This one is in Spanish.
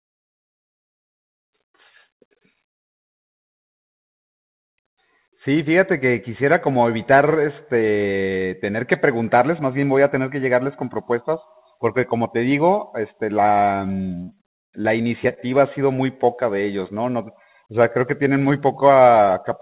Sí, fíjate que quisiera como evitar este tener que preguntarles, más bien voy a tener que llegarles con propuestas, porque como te digo, este la, mm, la iniciativa ha sido muy poca de ellos, ¿no? No, o sea, creo que tienen muy poca